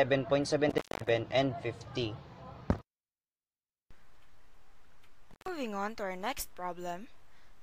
77.77 and 50. Moving on to our next problem.